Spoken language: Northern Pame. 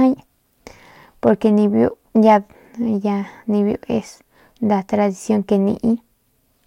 porque nibiu ya es nda tradicion ke nai